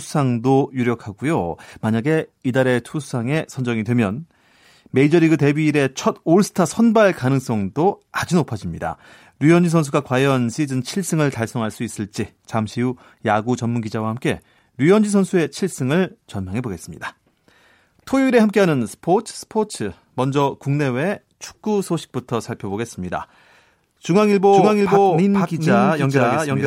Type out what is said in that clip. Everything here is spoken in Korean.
투수상도 유력하고요. 만약에 이달의 투수상에 선정이 되면 메이저리그 데뷔 이래 첫 올스타 선발 가능성도 아주 높아집니다. 류현진 선수가 과연 시즌 7승을 달성할 수 있을지 잠시 후 야구 전문 기자와 함께 류현진 선수의 7승을 전망해 보겠습니다. 토요일에 함께하는 스포츠 스포츠 먼저 국내외 축구 소식부터 살펴보겠습니다. 중앙일보 박린 기자 연결하겠습니다.